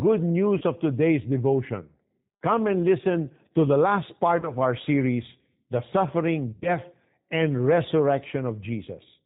good news of today's devotion. Come and listen to the last part of our series, The Suffering, Death, and Resurrection of Jesus.